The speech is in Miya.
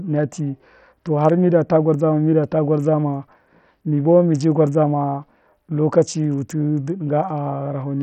ṫna ti to har mida ta gwarzdama mida ta gwanzatau mi buwama mi ji gwarzdama lokachi wuti dṫ dṫnga a gharaho